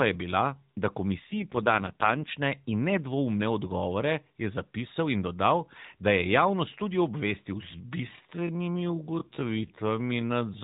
pa je bila, da komisiji poda natančne in nedvoumne odgovore, je zapisal in dodal, da je javnost tudi obvestil z bistvenimi ugotovitvami